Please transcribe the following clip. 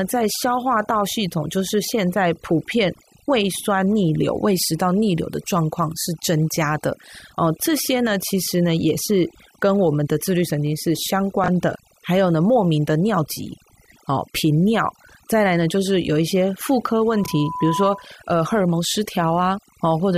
在消化道系统，就是现在普遍。胃酸逆流、胃食道逆流的状况是增加的，哦，这些呢其实呢也是跟我们的自律神经是相关的。还有呢，莫名的尿急，哦，频尿。再来呢，就是有一些妇科问题，比如说呃，荷尔蒙失调啊，哦，或者